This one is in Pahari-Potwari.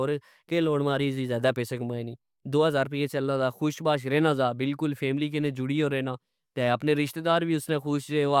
کہ لوڑماری سی ذئدہ پسے کمانے نی دو ہزار رپیے وچ چلنا سا خوش باش رہنا سا بلکل فیملی کی نا جڑی آ رہنا تہ اپنے رشتہدار وی اسنے خوش سے او